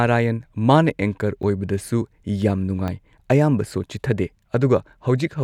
ꯅꯥꯔꯥꯌꯟ ꯃꯥꯅ ꯑꯦꯡꯀꯔ ꯑꯣꯏꯕꯗꯁꯨ ꯌꯥꯝ ꯅꯨꯉꯥꯏ ꯑꯌꯥꯝꯕ ꯁꯣ ꯆꯤꯊꯗꯦ ꯑꯗꯨꯒ ꯍꯧꯖꯤꯛ